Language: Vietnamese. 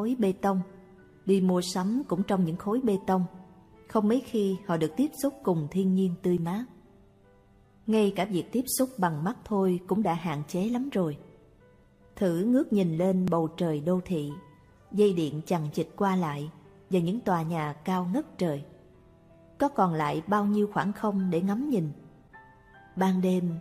bê tông, đi mua sắm cũng trong những khối bê tông. Không mấy khi họ được tiếp xúc cùng thiên nhiên tươi mát. Ngay cả việc tiếp xúc bằng mắt thôi cũng đã hạn chế lắm rồi. Thử ngước nhìn lên bầu trời đô thị, dây điện chằng chịt qua lại và những tòa nhà cao ngất trời có còn lại bao nhiêu khoảng không để ngắm nhìn. Ban đêm,